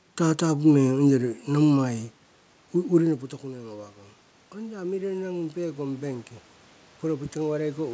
Tatapu meng ongori nommai urinopo toku noi ngawakong, ongya millionaire ngung pekong bank profit ngawareiko